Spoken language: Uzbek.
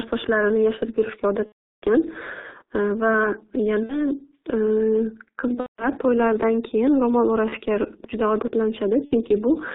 sochlarini yashirib yurishga odatlanishgan. Va yana qiz bolalar to'ylaridan keyin ro'mol o'rashga juda odatlanishadi. Chunki bu